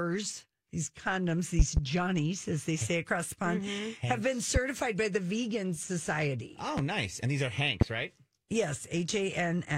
rubbers. These condoms, these Johnnies, as they say across the pond, mm-hmm. have been certified by the Vegan Society. Oh, nice. And these are Hanx, right? Yes, H A N